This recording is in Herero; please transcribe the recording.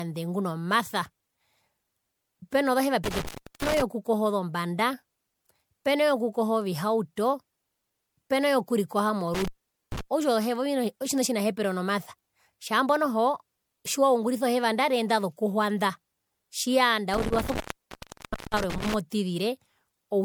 otjinandengu nomasa. Peno zoheva yokukoha ozombanda, peno yokukoha ovihauto peno yokurihoha morutu okutja ozoheva otjina otjinhepero nomasa tjaambo noho tjiwaungurisa oheva nandarire inda zokuhwa nda mumotizire